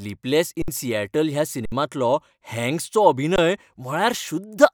"sleepless in Seattle" ह्या सिनेमांतलो हॅन्क्सचो अभिनय म्हळ्यार शुद्ध